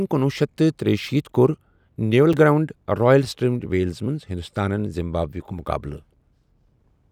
کنوُہ شیٚتھ تہٕ تریہِ شیٖتھ کوٚر Nevill Ground, Royal Tunbridge Wells منز ہندوستانن زِمبابوے ہُک مُقابلہٕ ۔